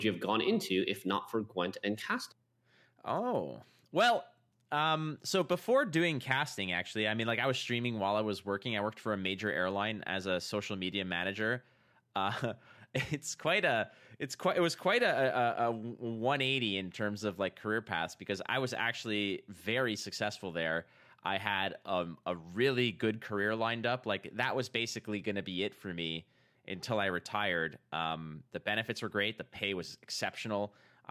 you have gone into if not for Gwent and Cast? Oh, well, um, so before doing casting, actually, I mean, like I was streaming while I was working. I worked for a major airline as a social media manager. Uh, it's quite a, it's quite, it was quite a, a, a 180 in terms of like career paths because I was actually very successful there. I had um, a really good career lined up. Like that was basically going to be it for me until I retired. Um, the benefits were great. The pay was exceptional.